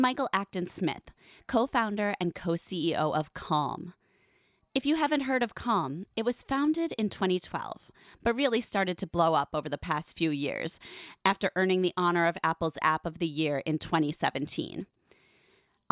Michael Acton Smith, co founder and co CEO of Calm. If you haven't heard of Calm, it was founded in 2012, but really started to blow up over the past few years after earning the honor of Apple's App of the Year in 2017.